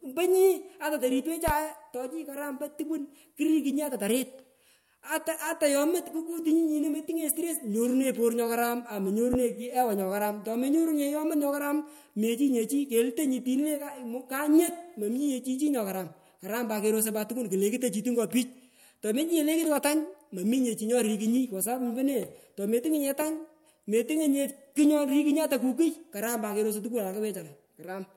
Mponyi ata toritwechae tochini karam mpo tukun kurikunyi ata tarit ata ata yomot kukutunyi nyino motunginyinye stress nyorunenyi por nyokaram omwenyo ranenyi chii ewa nyokaram itomenyorunyinye yomot nyokaram mechi nyinye chii kelutonyi timi wenyi ka kanyoz mominye chichini nyokaram, karam pat kerosoi tukun kulekatochitu nyo pich tomechinyinye lekut ngo tany mominye chi nyorikunyi kwa sapu mbone tometungonyinye tany metungonyinye kugh nyorikunyi ata kukui karam pat kerosoi tukun walaka wechara karam